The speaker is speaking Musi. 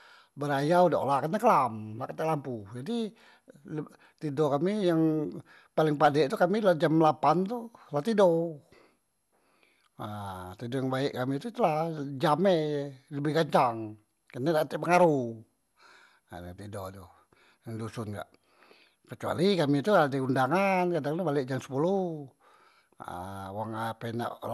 berayo dak olah karne kelam dak tek lampo jadi lek tido kami yang paling padek tu kami la jam lapan tu la tido ha tido yang baek kami tu tu la jam e lebih gancang, kerne dak tek pengaruh ha dem tido tu wong doson kak, kecuali kami tu ade undangan, kadang- kadang tu balek jam spoloh ha wong ape nak